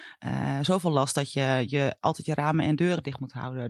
zoveel last dat je, je altijd je ramen en deuren dicht moet houden.